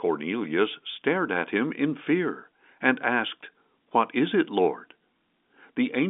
Cornelius stared at him in fear and asked, What is it, Lord? The